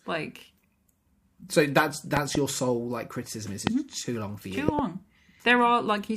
Like. So that's that's your sole like criticism is it's mm-hmm. too long for you. Too long. There are like you